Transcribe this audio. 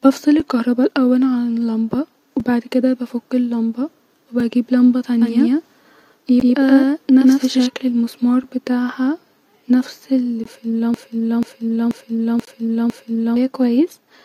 بفصل الكهربا الاول عن اللمبه وبفط اللمبه وبجيب لمبه تانيه-يبقي نفس شكل المسمار بتاعها نفس الي في اللمبه كويس-بعد